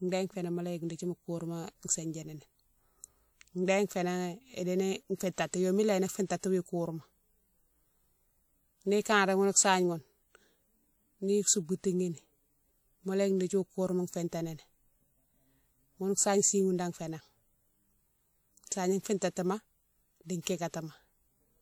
ni dé fénan mola yike dékdi mo kourma sindiani ni, déne fénan idini fitatini, yomé léni fitatini wo kourma ni kanré ghoune sahigne moune, ni souboutini ni mola yike dékdi wo kourma fitani ni ghounne sahigne si dane fénan, sahigne fitatima di kikatima,